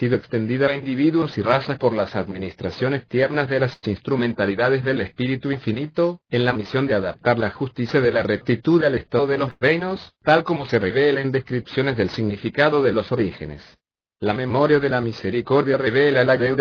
sido extendida a individuos y razas por las administraciones tiernas de las instrumentalidades del Espíritu Infinito, en la misión de adaptar la justicia de la rectitud al estado de los reinos, tal como se revela en descripciones del significado de los orígenes. La memoria de la misericordia revela la deuda